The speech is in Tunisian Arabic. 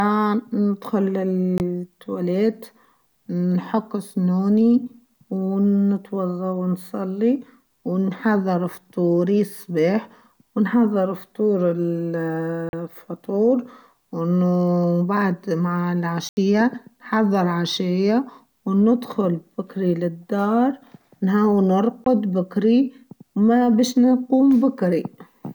نتخل تواليت نحك سنوني و تتوضى و نصلي و نحضر فطوري صباح و نحظر فطور ااااا فطور و بعد مع العشيه حضر عشايا و ندخل بكري للدار نحاول نرقد بكري ما بيش نقوم بكري.